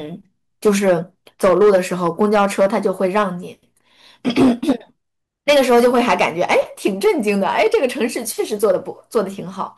就是走路的时候，公交车它就会让你，那个时候就会还感觉，哎，挺震惊的，哎，这个城市确实做的不做的挺好，